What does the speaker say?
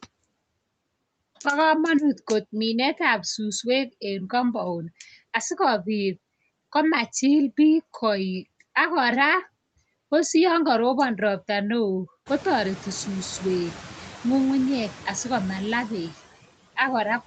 Bo kamanut kot minetab suswek eng compound asi kobit komachil bik koik akora kosiyon karobon ropta neo kotoreti suswek nyukunyek asiko mala beek ak kora